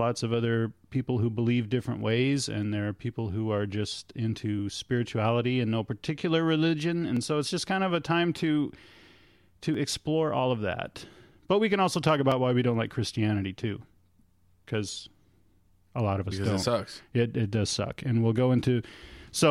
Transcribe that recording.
lots of other people who believe different ways, and there are people who are just into spirituality and no particular religion. And so it's just kind of a time to to explore all of that. But we can also talk about why we don't like Christianity too, because a lot of us because don't. It sucks. It it does suck, and we'll go into so